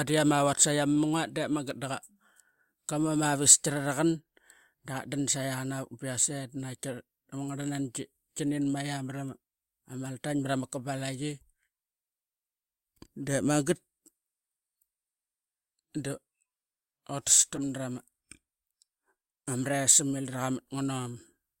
dit amaut saqi ama mangat daqamu ama visiki raraqan daqatdan sai yani vuk be yas ee dama ngarnanki iya nin mia ya marama altaing mara ma kabalaqi dep mangat dotas tamna rama ricam ilira qamat nganom